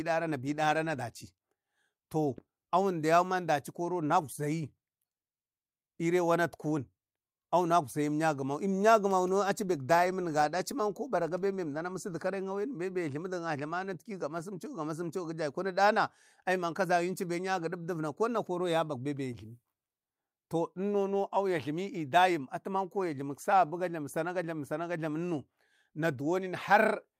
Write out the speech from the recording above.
vidara anvidara na daci, to awuwau dayauman daci kori nakzayi irek wanatkuwun awunakzayi emyakguma emyagumo aci bek dayimin gado aci mako baraga bembe emdana musudu karin awain ben ya jlumudu ya jlumi ga jlawamitki amasu co gamasinco to gida kunakdana aima kazayin inci ben yaa ga dupdi vanakon na kori yabak bebe ya jlami, to ennono au ya jlami ee dayim atu mako ya jlamuk sabu ga jlami sabu sana ga jlami sana gajlamin no na duwani har